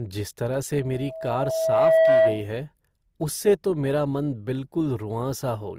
जिस तरह से मेरी कार साफ की गई है उससे तो मेरा मन बिलकुल रुआँसा हो